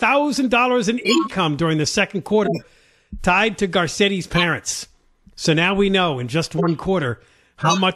$30,000 in income during the second quarter tied to Garcetti's parents. So now we know in just one quarter how much